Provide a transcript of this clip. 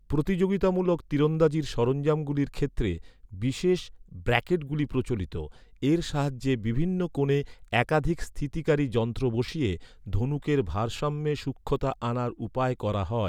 প্রতিযোগিতামূলক তীরন্দাজির সরঞ্জামগুলির ক্ষেত্রে, বিশেষ ব্র্যাকেটগুলি প্রচলিত। এর সাহায্যে বিভিন্ন কোণে একাধিক স্থিতিকারী যন্ত্র বসিয়ে ধনুকের ভারসাম্যে সূক্ষ্মতা আনার উপায় করা হয়